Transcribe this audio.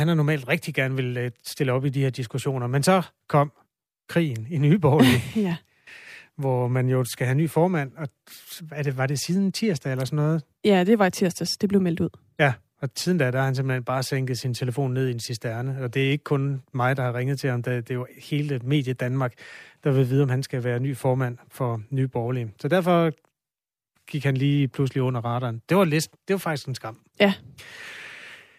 han har normalt rigtig gerne vil øh, stille op i de her diskussioner. Men så kom krigen i Nyborg, ja. hvor man jo skal have ny formand. Og er det, var det siden tirsdag eller sådan noget? Ja, det var i tirsdags. Det blev meldt ud. Ja, og siden da, der har han simpelthen bare sænket sin telefon ned i en cisterne. Og det er ikke kun mig, der har ringet til ham. Det er jo hele mediet Danmark, der vil vide, om han skal være ny formand for Nye Borgerlige. Så derfor gik han lige pludselig under radaren. Det var, list, det var faktisk en skam. Ja.